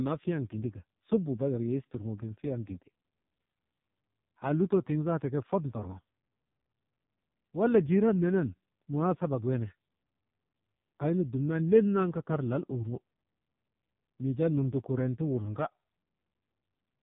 maa fiyan gindaka, suba bayel yes turŋogin fiyan gindi, haa lutoo tiŋ zaata kaa fat ndorŋo, wala jiiran nenen munaasabak wene kaynu dumnan kaa kar lal urŋo mii jaa nun dukuran ti wurŋa